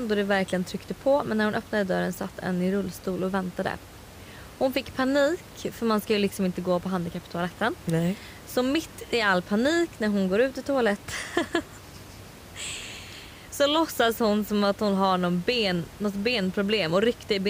då det verkligen tryckte på men när hon öppnade dörren satt en i rullstol och väntade. Hon fick panik för man ska ju liksom inte gå på handikapptoaletten. Så mitt i all panik när hon går ut ur toaletten så låtsas hon som att hon har någon ben, något benproblem och ryckte i